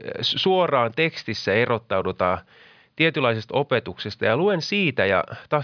suoraan tekstissä erottaudutaan – tietynlaisesta opetuksesta ja luen siitä ja taas